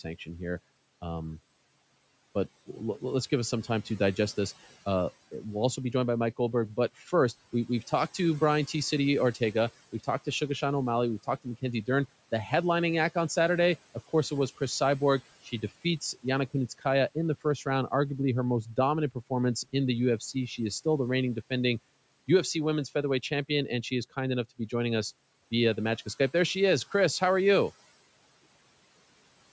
sanction here um, but l- let's give us some time to digest this. Uh, we'll also be joined by Mike Goldberg. But first, we, we've talked to Brian T. City Ortega. We've talked to Sugar Sean O'Malley. We've talked to Mackenzie Dern. The headlining act on Saturday, of course, it was Cris Cyborg. She defeats Yana Kunitskaya in the first round, arguably her most dominant performance in the UFC. She is still the reigning defending UFC women's featherweight champion, and she is kind enough to be joining us via the magic of Skype. There she is. Cris, how are you?